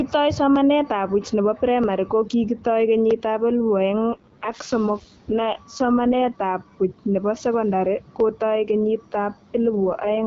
Kikitoi somanetab buuch nebo primary ko kikitoi kenyitab elebu oeng ak somok, na somanetab buuch nebo secondary kotoi kenyitab elebu oeng